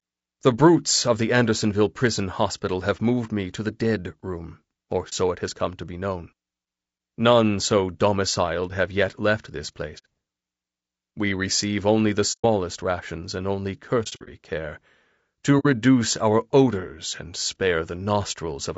The brutes of the Andersonville Prison Hospital have moved me to the dead room, or so it has come to be known. None so domiciled have yet left this place. We receive only the smallest rations and only cursory care to reduce our odors and spare the nostrils of